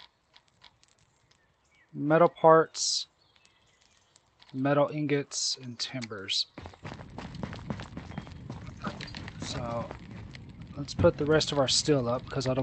metal parts, metal ingots, and timbers. So let's put the rest of our steel up because I don't